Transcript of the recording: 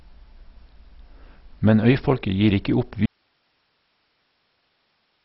Men øyfolket gir ikke opp